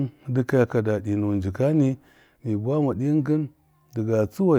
dɨkaya dadɨ jikani mi buwama ɗɨ kɨkɨn ɗilga tsuwai